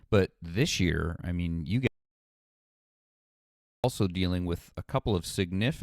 But this year, I mean, you also dealing with a couple of significant